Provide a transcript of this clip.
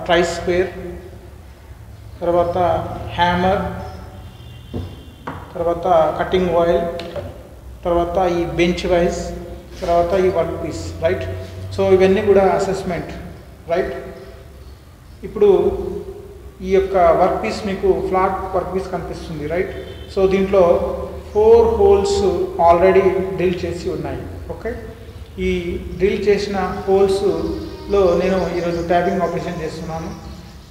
try square తర్వాత hammer తర్వాత cutting oil తర్వాత ఈ బెంచ్ వైజ్ తర్వాత ఈ వర్క్ పీస్ రైట్ సో ఇవన్నీ కూడా అసెస్మెంట్ రైట్ ఇప్పుడు ఈ యొక్క వర్క్ పీస్ మీకు ఫ్లాట్ వర్క్ పీస్ కనిపిస్తుంది రైట్ సో దీంట్లో ఫోర్ హోల్స్ ఆల్రెడీ డ్రిల్ చేసి ఉన్నాయి ఓకే ఈ డ్రిల్ చేసిన హోల్స్లో నేను ఈరోజు ట్యాపింగ్ ఆపరేషన్ చేస్తున్నాను